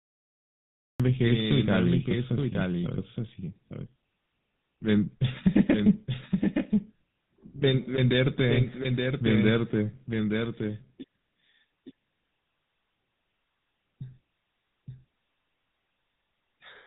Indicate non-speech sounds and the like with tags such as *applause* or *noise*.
imagínate. envejezco y tal, y cosas así, ¿sabes? Ven- *laughs* ven- venderte, venderte.